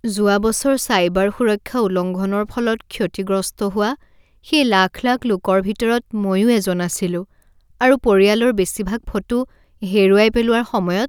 যোৱা বছৰ চাইবাৰ সুৰক্ষা উলংঘনৰ ফলত ক্ষতিগ্ৰস্ত হোৱা সেই লাখ লাখ লোকৰ ভিতৰত মইও এজন আছিলোঁ আৰু পৰিয়ালৰ বেছিভাগ ফটো হেৰুৱাই পেলোৱাৰ